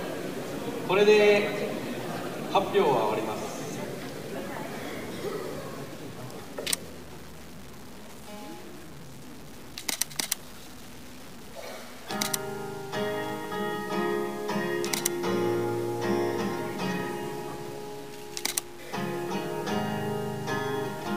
これで発表は終わります。